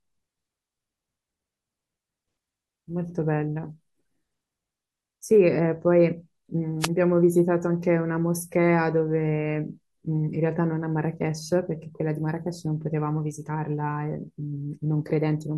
molto bello. Sì, eh, poi mh, abbiamo visitato anche una moschea dove mh, in realtà non a Marrakech, perché quella di Marrakech non potevamo visitarla, eh, mh, i non credenti non